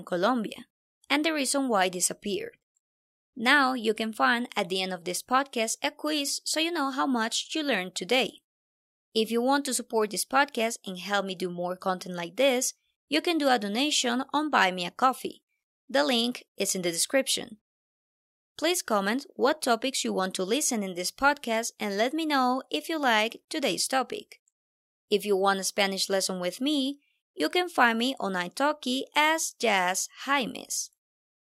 Colombia and the reason why it disappeared. Now you can find at the end of this podcast a quiz so you know how much you learned today. If you want to support this podcast and help me do more content like this, you can do a donation on Buy Me a Coffee. The link is in the description. Please comment what topics you want to listen in this podcast and let me know if you like today's topic. If you want a Spanish lesson with me, you can find me on italki as Jazz Jaimes.